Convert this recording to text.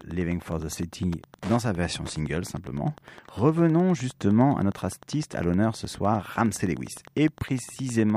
Living for the City dans sa version single simplement. Revenons justement à notre artiste à l'honneur ce soir, Ramsey Lewis. Et précisément